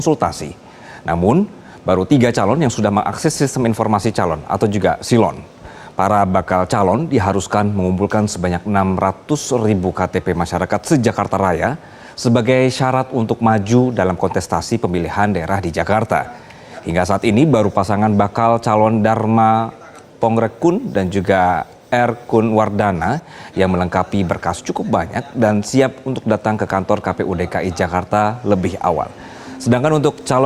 berkonsultasi. Namun Baru tiga calon yang sudah mengakses sistem informasi calon atau juga silon. Para bakal calon diharuskan mengumpulkan sebanyak 600 ribu KTP masyarakat se-Jakarta Raya sebagai syarat untuk maju dalam kontestasi pemilihan daerah di Jakarta. Hingga saat ini baru pasangan bakal calon Dharma Pongrekun dan juga R. Wardana yang melengkapi berkas cukup banyak dan siap untuk datang ke kantor KPU DKI Jakarta lebih awal. Sedangkan untuk